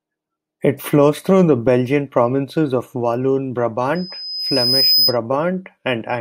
It flows through the Belgian provinces of Walloon Brabant, Flemish Brabant and